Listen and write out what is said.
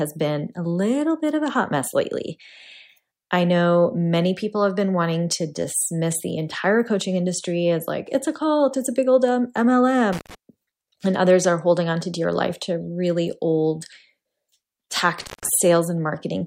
has been a little bit of a hot mess lately. I know many people have been wanting to dismiss the entire coaching industry as like, it's a cult, it's a big old MLM. and others are holding on to Dear Life to really old tactics, sales and marketing